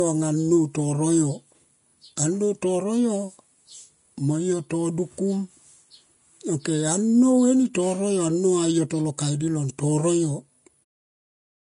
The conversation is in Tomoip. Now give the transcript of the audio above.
anga anou to yo. Anou to noya mo yo to dukum ok a non eni toro yo anga mo tolo kaidilon ok